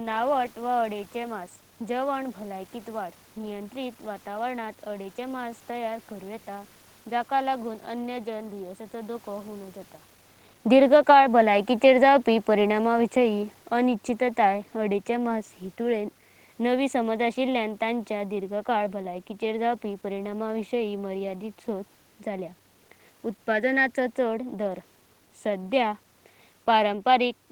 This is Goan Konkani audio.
बनावट वा आधेचें मास जेवण बालयकिता वाडा नियमांतरित वातावरणात आधेचें मास तयार करू येता। जाका लागून अनाजयन दुवेसाचो धोकों उन्नों जातां। दीर्घकाल बालायकिचेर परिणाम जावपी अनिचितताय आधेचें मास तुलयेण नवी समाज अशिलेंय तांच। धीरकाल बालायकिचेर जावपी परिणाम विषययी मर्यादित शोध जालेंया। उत्पादनाचो छड दर साढेंया परंपारिक